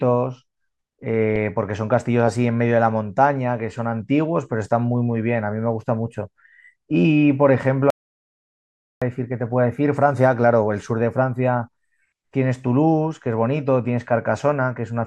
bonitos, eh, porque son castillos así en medio de la montaña, que son antiguos, pero están muy, muy bien, a mí me gusta mucho. Y, por ejemplo, decir, que te pueda decir, Francia, claro, el sur de Francia Tienes Toulouse, que es bonito, tienes Carcasona, que es una